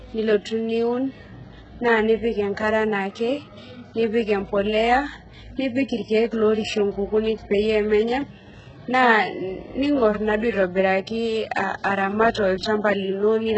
nilotu niun naa nipik enkare anake nipik emboleya, nipik irkeek loorishie nkukunik peyie menya naa ning'or naaduo aitobiraki aramat olchamba lino